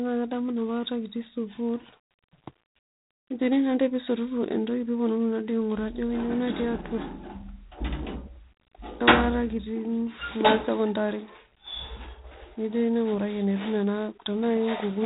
na enapaka kitii sukul ejokini naa ntae peisotutu entoki peitumoki atishil enikunono tiatua enaapakata kituu sekendori nikijokini ngura enetiu nona, tanaa nkukuni,